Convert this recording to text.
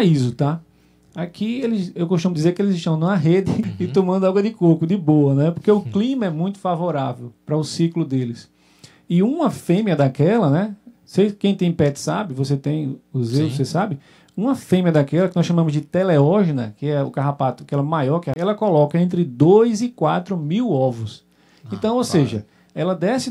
paraíso, tá? Aqui eles, eu costumo dizer que eles estão numa rede uhum. e tomando água de coco, de boa, né? Porque o clima é muito favorável para o ciclo deles. E uma fêmea daquela, né? Você, quem tem pet sabe, você tem os zeus você sabe. Uma fêmea daquela, que nós chamamos de teleógena, que é o carrapato, que ela é maior que a ela coloca entre 2 e 4 mil ovos. Ah, então, ou seja, ela desce